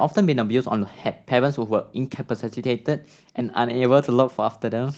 often been abused or had parents who were incapacitated and unable to look after them